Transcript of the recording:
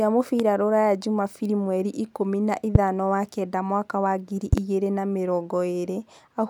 cia mũbira Ruraya Jumabiri mweri ikũmi naithano wa kenda mwaka wa ngiri igĩrĩ na namĩrongoĩrĩ: